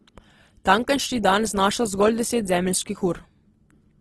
Tamkajšnji dan znaša zgolj deset zemeljskih ur.